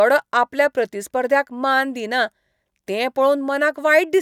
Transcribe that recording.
आपल्या प्रतिस्पर्ध्याक मान दिना तें पळोवन मनाक वायट